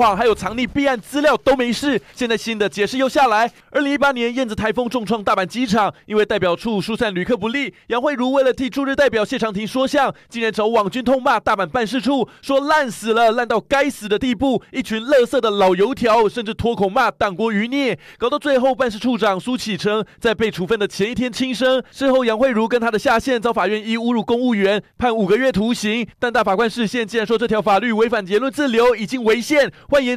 谎，还有藏匿弊案资料都没事。现在新的解释又下来。二零一八年燕子台风重创大阪机场，因为代表处疏散旅客不利，杨惠如为了替驻日代表谢长廷说相，竟然找网军痛骂大阪办事处，说烂死了，烂到该死的地步。一群乐色的老油条，甚至脱口骂党国余孽，搞到最后办事处长苏启成在被处分的前一天轻生。事后杨惠如跟他的下线遭法院以侮辱公务员判五个月徒刑，但大法官。但是现在竟然说这条法律违反言论自由，已经违宪。换言